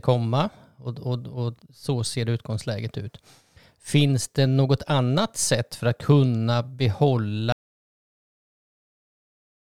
komma och, och, och så ser utgångsläget ut. Finns det något annat sätt för att kunna behålla